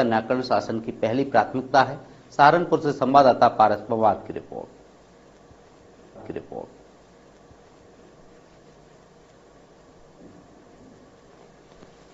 का निराकरण शासन की पहली प्राथमिकता है सहारनपुर से संवाददाता पारस पवार की रिपोर्ट